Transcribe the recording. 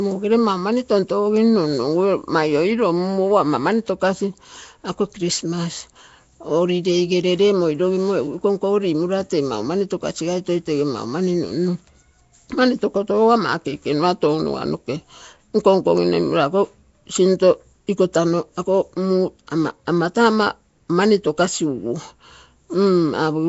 mogere maumani tontogogim nunuguo mai oilo? Muu ogo ama mani togasi ako christmas holiday gere ree moilogimo egu iko nko limolora tee maumani toi tee maumani nununn. Mani tokoto ama ekenua taino noga noke nnkonkoginne ako sinto iko tauino ako muu ama, ama taa mani togasi uguo. Mm apogigue